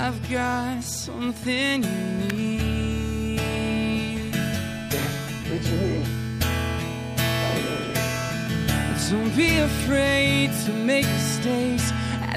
I've got something you need. Don't be afraid to make mistakes At